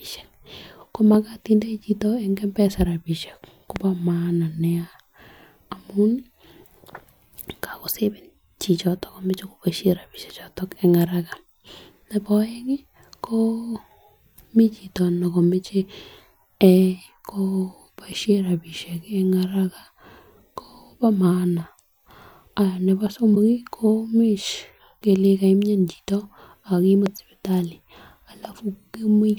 rabishek komakat itindoi chito en m-pesa rabishek Kobo maana nia amun kakosaven chichoton komoche koboishen rabishek choton en haraka. Nebo oengi ko mii chito nekomoche eeh ko boishen rabishek en haraka kobo maana, nebo somok kii ko much kelenjin kamian chito ak kimut sipitali alafu kimuch